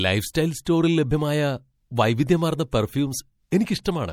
Lifestyle സ്റ്റോറിൽ ലഭ്യമായ വൈവിധ്യമാർന്ന പെർഫ്യൂമ്സ് എനിക്ക് ഇഷ്ടമാണ്.